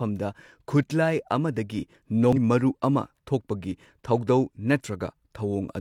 ꯃꯐꯝꯗ ꯈꯨꯠꯂꯥꯏ ꯑꯃꯗꯒꯤ ꯃꯔꯨ ꯑꯃ ꯊꯣꯛꯄꯒꯤ ꯊꯧꯗꯧ ꯅꯠꯇ꯭ꯔꯒ ꯊꯧꯑꯣꯡ